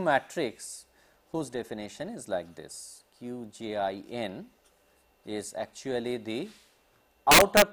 matrix whose definition is like this QJIN is actually the outer